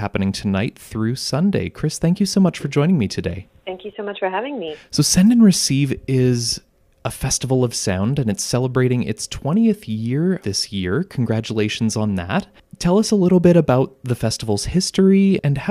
happening tonight through Sunday. Chris, thank you so much for joining me today. Thank you so much for having me. So, Send and Receive is a festival of sound, and it's celebrating its 20th year this year. Congratulations on that. Tell us a little bit about the festival's history and how